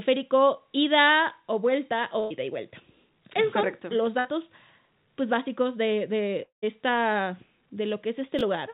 teleférico, ida o vuelta o ida y vuelta. es correcto. los datos pues básicos de, de, esta de lo que es este lugar.